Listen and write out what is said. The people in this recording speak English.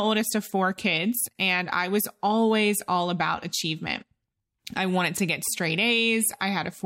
oldest of four kids and I was always all about achievement. I wanted to get straight A's. I had a